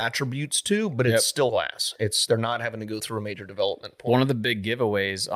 attributes to, but it's yep. still glass. It's they're not having to go through a major development. Point. One of the big giveaways